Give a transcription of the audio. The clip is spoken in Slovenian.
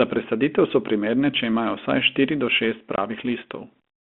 Za presaditev so primerne, če imajo vsaj štiri do šest pravih listov.